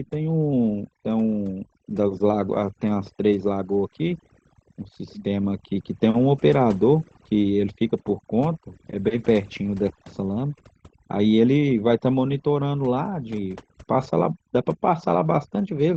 tem um, tem um das lago, ah, tem as três lagoas aqui, um sistema aqui que tem um operador que ele fica por conta, é bem pertinho dessa lama. Aí ele vai estar monitorando lá de passa lá, dá para passar lá bastante vezes